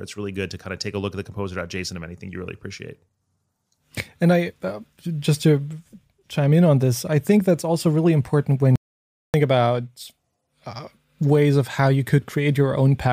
it's really good to kind of take a look at the composer.json of anything you really appreciate. And I uh, just to chime in on this, I think that's also really important when think about uh, ways of how you could create your own